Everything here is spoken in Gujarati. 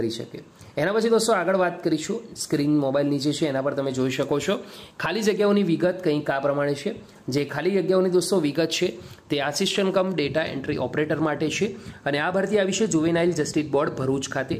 કરી શકે એના પછી દોસ્તો આગળ વાત કરીશું સ્ક્રીન મોબાઈલ નીચે છે એના પર તમે જોઈ શકો છો ખાલી જગ્યાઓની વિગત કંઈક આ પ્રમાણે છે જે ખાલી જગ્યાઓની દોસ્તો વિગત છે તે assistant cum data entry operator માટે છે અને આ ભરતી આવી છે જુવેનાઇલ જસ્ટિસ બોર્ડ ભરૂચ ખાતે